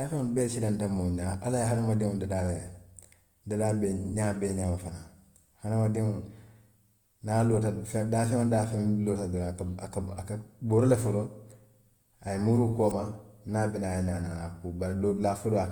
Daafeŋo bee silata moo ñaa, ala ye hamadiŋo dadaa le, dadaa le ñaa bee ñaama fanaŋ hamadiŋo niŋ a loota daafeŋ woo daafeŋ miŋ loota doroŋ a ka a ka bori foloo, a ye muruu kooma, niŋ a bi naa a ye naa naŋ bari loo dulaa foloo, a